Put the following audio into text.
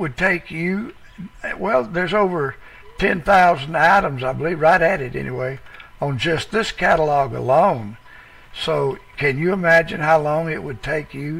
would take you well, there's over 10,000 items, I believe, right at it anyway, on just this catalog alone. So can you imagine how long it would take you